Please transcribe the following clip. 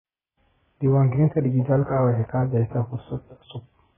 Diiwaangelinta dhijitaalka ah waxay bixisaa fursado cusub.